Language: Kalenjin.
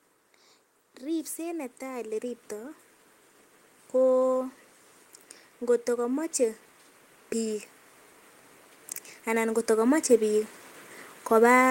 ripset netai eleriptoi ko ngot kokomoche biik anan kot ko komoche biik kobaa